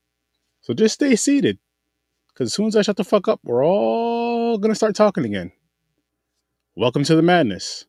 So just stay seated, because as soon as I shut the fuck up, we're all going to start talking again. Welcome to the madness.